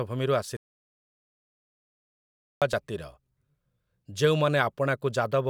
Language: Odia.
ପୃଷ୍ଠଭୂମିରୁ ଆସିଥିଲେ, ଜାତିର, ଯେଉଁମାନେ ଆପଣାକୁ ଯାଦବ